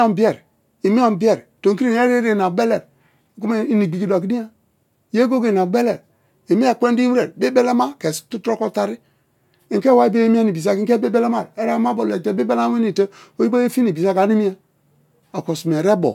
onbiye, i miye onbiye tomikiri i eriye goye-goye ina belari kuma inigbiki doki diya ye goye-goye ina belari i mie ekwendin we̱re̱ bi̱i̱ belema ke̱ tu̱ro̱ko̱ tari̱ i ke̱ wari bio ye mie na ibisaki i ke bii belemari erebo-ama-abo legite bi̱i̱ belema-wenii te oyibo ye fi na ibisaki animiya oko sime erebo